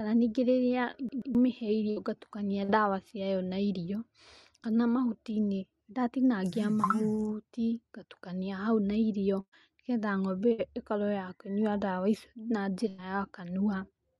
kana ningĩ rĩrĩa ngũmĩhe irio ngatukania ndawa ci ayo na irio, kana mahuti-inĩ. Ndatinangia mahuti, ngatukania hau na irio, nĩgetha ngombe ĩyo ĩkorwo ya kũnyua ndawa icio na njĩra ya kanua.